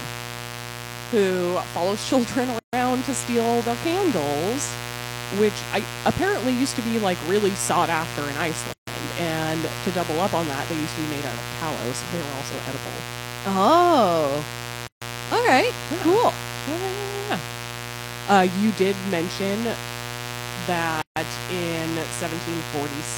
who follows children around to steal their candles, which I apparently used to be like really sought after in Iceland. And to double up on that, they used to be made out of tallow, so they were also edible. Oh, all right, yeah. cool. Yeah. Uh, you did mention that in 1746,